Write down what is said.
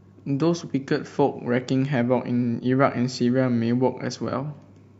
those wicked folk wreaking havoc in Iraq and Syria may work as well